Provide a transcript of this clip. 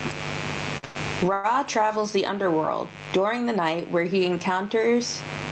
Ra travels the underworld during the night where he encounters